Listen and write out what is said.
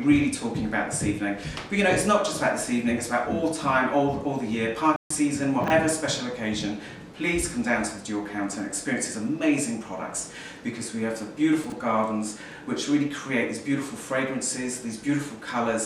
be really talking about this evening. But you know, it's not just about this evening, it's about all time, all, all the year, party season, whatever special occasion, please come down to the Dior Counter and experience these amazing products because we have the beautiful gardens which really create these beautiful fragrances, these beautiful colours